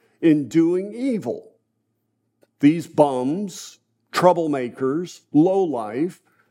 in doing evil. These bums, troublemakers, lowlife,